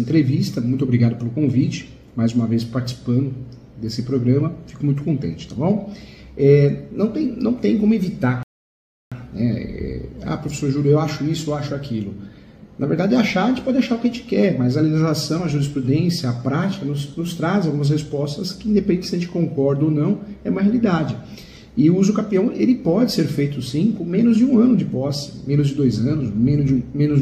entrevista. Muito obrigado pelo convite, mais uma vez participando desse programa. Fico muito contente, tá bom? É, não, tem, não tem como evitar. Né? É, ah, professor Júlio, eu acho isso, eu acho aquilo. Na verdade, é achar, a gente pode achar o que a gente quer, mas a legislação, a jurisprudência, a prática nos, nos traz algumas respostas que, independente se a gente concorda ou não, é uma realidade. E o uso capião ele pode ser feito sim com menos de um ano de posse, menos de dois anos, menos de um, menos